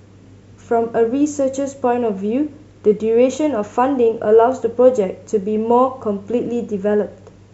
from a researcher's point of view the duration of funding allows the project to be more completely developed